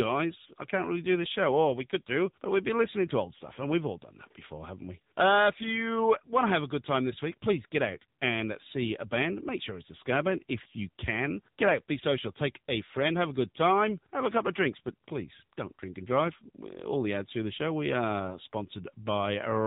guys, I can't really do this show. Or we could do, but we'd be listening to old stuff and we've all done that before, haven't we? Uh, if you want to have a good time this week, please get out and see a band. Make sure it's the ska band if you can. Get out, be social, take a friend, have a good time, have a couple of drinks, but please don't drink and drive. All the ads through the show, we are sponsored by